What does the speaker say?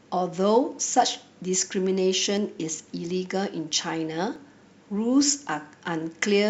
although such discrimination is illegal in China rules are unclear